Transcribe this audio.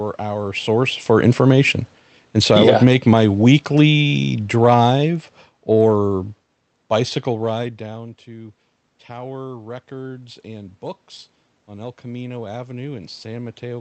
were our source for information. And so I yeah. would make my weekly drive or bicycle ride down to Tower Records and Books on El Camino Avenue in San Mateo,